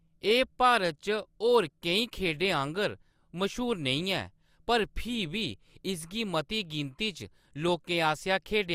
एह्‌‌ भारत च होर केईं खेढें आंह्‌गर मश्हूर नेईं ऐ, पर फ्ही बी इसगी मती गिनती च लोकें आसेआ खेढेआ